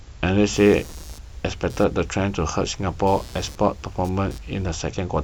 analysts expected the trend to hurt Singapore's export performance in the second